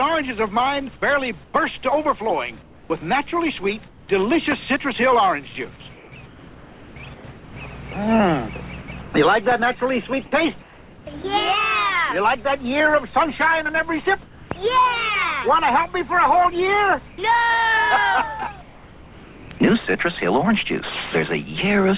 oranges of mine fairly burst to overflowing with naturally sweet, delicious Citrus Hill orange juice. Mmm. You like that naturally sweet taste? Yeah! You like that year of sunshine in every sip? Yeah! Want to help me for a whole year? No! New Citrus Hill orange juice. There's a year of